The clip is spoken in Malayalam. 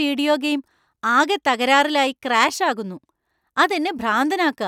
വീഡിയോ ഗെയിം ആകെ തകരാറിലായി ക്രാഷ് ആകുന്നു. അത് എന്നെ ഭ്രാന്തനാക്കാ.